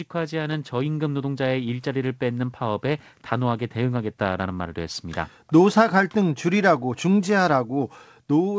조직화하지 않은 저임금 노동자의 일자리를 뺏는 파업에 단호하게 대응하겠다라는 말을 했습니다. 노사 갈등 줄이라고 중지하라고 노